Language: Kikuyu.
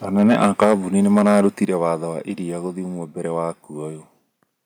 Anene a kambuni nĩmarutĩte watho wa iria gũthimwo mbere wa kuoyo